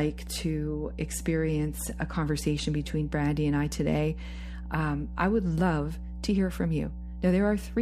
like to experience a conversation between Brandy and I today, um, I would love to hear from you. Now, there are three